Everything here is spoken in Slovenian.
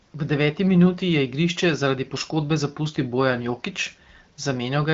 V deveti minuti je igrišče zaradi poškodbe zapustil Bojan Jokić, zamenjal